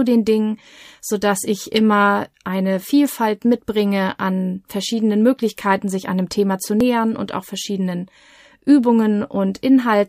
den Dingen, sodass ich immer eine Vielfalt mitbringe an verschiedenen Möglichkeiten, sich einem Thema zu nähern und auch verschiedenen Übungen und Inhalten,